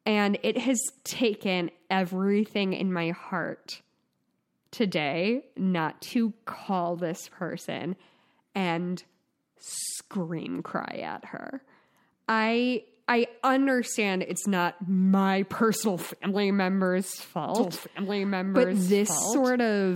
and it has taken everything in my heart today not to call this person and scream cry at her. I I understand it's not my personal family member's fault, but this sort of